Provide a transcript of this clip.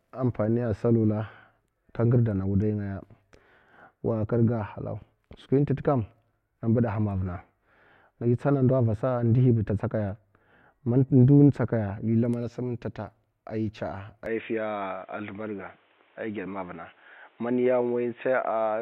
a’ slina a’ telaphone ka ngar da na a’ wudai ngaya man adum in tsakaya ilamana a’ sam tela ni tsa a’ i ged a’ slibad ga ai ged ma vuna man ya wai tsiya a’